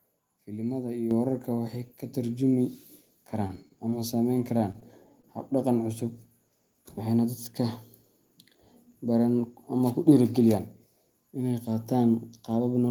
filimada, iyo wararka waxay ka tarjumi karaan ama sameyn karaan hab-dhaqan cusub, waxayna dadka baraan ama ku dhiirrigeliyaan inay qaataan qaabab